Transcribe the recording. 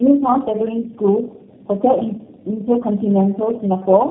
New Town Secondary School Hotel InterContinental Singapore